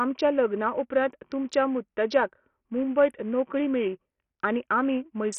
आमच्या लग्ना उपरांत तुमच्या मुत्तज्याक मुंबयत नोकरी मेळ्ळी आनी आमी मैसूर